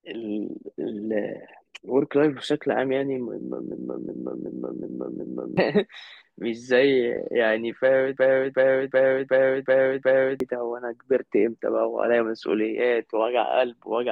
ال ال الورك لايف بشكل عام يعني م- م- مش زي يعني فاهم انت ده وانا كبرت امتى بقى وعليا مسؤوليات ووجع قلب ووجع